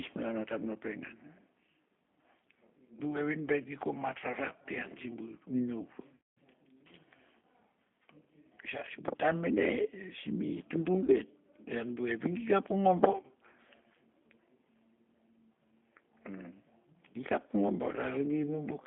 malan o tam no pengan. Bu vevin gi te ko mat rarap te ian simbu nginou. A kesen simbu taim mene simi tumbu geit ian bu vevin gi kap ko ngo bor, umm gi kap ko ngo bor are gei mo bu